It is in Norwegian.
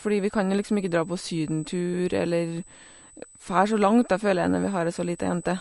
Fordi vi kan jo liksom ikke dra på sydentur eller fær så langt, da, føler jeg, når vi har ei så lita jente.